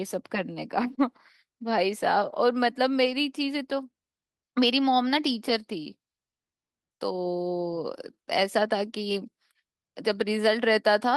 ये सब करने का भाई साहब और मतलब मेरी चीजें तो मेरी मॉम ना टीचर थी तो ऐसा था कि जब रिजल्ट रहता था